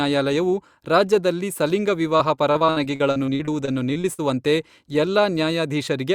ನ್ಯಾಯಾಲಯವು ರಾಜ್ಯದಲ್ಲಿ ಸಲಿಂಗ ವಿವಾಹ ಪರವಾನಗಿಗಳನ್ನು ನೀಡುವುದನ್ನು ನಿಲ್ಲಿಸುವಂತೆ ಎಲ್ಲಾ ನ್ಯಾಯಾಧೀಶರಿಗೆ